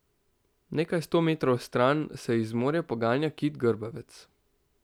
Nekaj sto metrov stran se iz morja poganja kit grbavec.